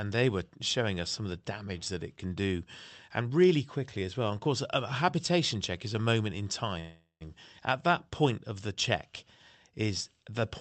and they were showing us some of the damage that it can do and really quickly as well. And of course, a, a habitation check is a moment in time. At that point of the check, is the